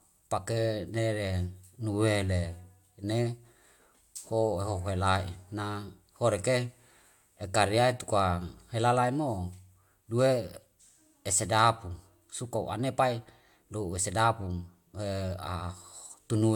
pake neren nuele ne ho eho hoe lai'e na hore ke ekarya tuka hela lai mo due esedap suka'u ane pai do wasedapu tunue